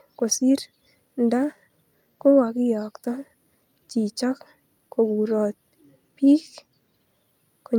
kosr ndo kukogoyokta chichok kokurat bik